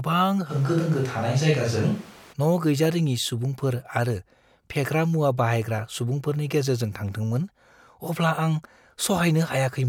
गोबां होंगो-दोंगो थानाय जायगाजों न' गैजारिङि सुबुंफोर आरो फेग्रा मुवा बाहायग्रा सुबुंफोरनि गेजेरजों थांदोंमोन अब्ला आं सहायनो हायाखैमोन।